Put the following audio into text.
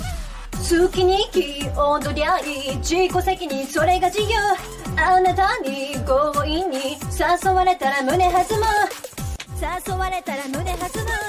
好きにり合い自己責任それが自由あなたに強引に誘われたら胸弾む誘われたら胸弾む何で